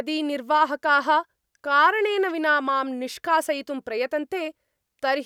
यदि निर्वाहकाः कारणेन विना मां निष्कासयितुं प्रयतन्ते तर्हि